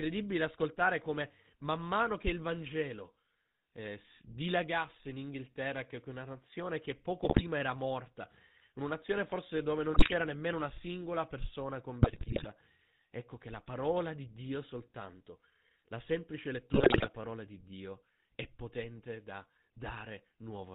incredibile ascoltare come man mano che il Vangelo eh, dilagasse in Inghilterra, che una nazione che poco prima era morta, in un'azione forse dove non c'era nemmeno una singola persona convertita, ecco che la parola di Dio soltanto, la semplice lettura della parola di Dio, è potente da dare nuova